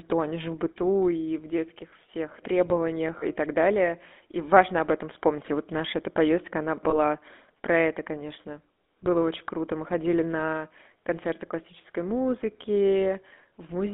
тонешь в быту и в детских всех требованиях и так далее. И важно об этом вспомнить. вот наша эта поездка, она была про это, конечно. Было очень круто. Мы ходили на концерты классической музыки, в